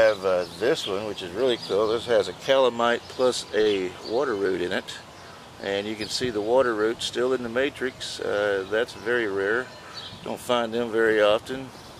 have uh, this one, which is really cool. This has a calamite plus a water root in it and you can see the water root still in the matrix uh, that's very rare don't find them very often